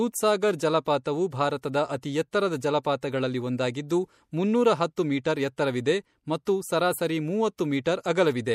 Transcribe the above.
ದೂಧ್ಸಾಗರ್ ಜಲಪಾತವು ಭಾರತದ ಅತಿ ಎತ್ತರದ ಜಲಪಾತಗಳಲ್ಲಿ ಒಂದಾಗಿದ್ದು, ಮುನ್ನೂರ ಹತ್ತು ಮೀಟರ್ ಎತ್ತರವಿದೆ ಮತ್ತು ಸರಾಸರಿ ಮೂವತ್ತು ಮೀಟರ್ ಅಗಲವಿದೆ.